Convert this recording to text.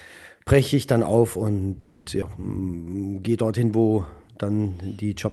breche ich dann auf und ja, gehe dorthin, wo dann die Jobs